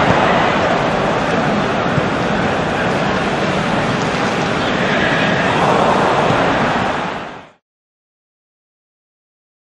Could move up a gear.